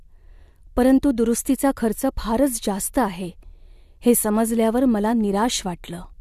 परंतु दुरुस्तीचा खर्च फारच जास्त आहे हे समजल्यावर मला निराश वाटलं.